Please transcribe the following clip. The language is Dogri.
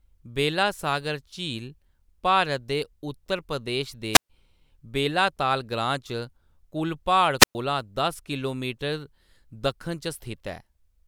बेलासागर झील भारत दे उत्तर प्रदेश दे बेलाताल ग्रांऽ च कुलपहाड़ कोला दस किलोमीटर दक्खन च स्थित ऐ।